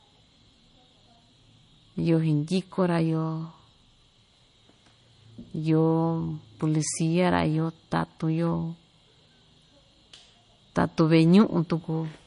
iyo nhidyiko‑ra iyo yoo policia‑ra iyo tatun iyo tatun veꞌe ñuꞌun tuku.